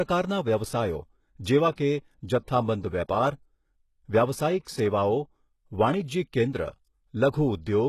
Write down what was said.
પ્રકારના વ્યવસાયો, જેવા કે જથ્થાબંધ વેપાર, વ્યાવસાયિક સેવાઓ, વાણિજ્યિક કેન્દ્ર, લધુ ઉદ્યોગ,